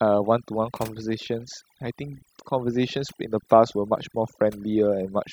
uh one to one conversations I think conversations in the past were much more friendlier and much